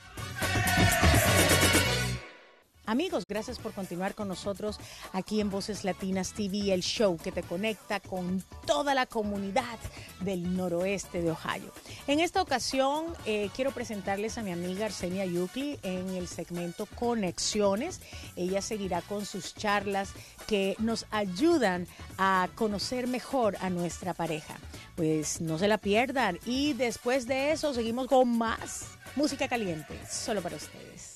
Amigos, gracias por continuar con nosotros aquí en Voces Latinas TV, el show que te conecta con toda la comunidad del noroeste de Ohio. En esta ocasión eh, quiero presentarles a mi amiga Arsenia Yucli en el segmento Conexiones. Ella seguirá con sus charlas que nos ayudan a conocer mejor a nuestra pareja. Pues no se la pierdan y después de eso seguimos con más música caliente, solo para ustedes.